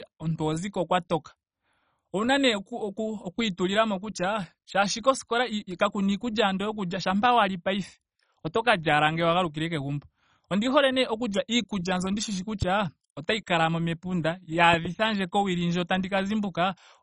omuntu oho zi ko kwa toka. owuna nee okwiiitulilamo kutya shaashi koskola kakuna iikulya andola yokulya. shampa wa li paife oto ka lya ashike ngele wa galukile kegumbo. Ondi hole nee okulya iikulya mbyono ndi shihi kutya otayi kala mo mepunda yaadhithandje kowili ndjo tandi ka zimbuka.